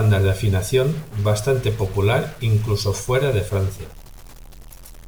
de afinación bastante popular incluso fuera de Francia.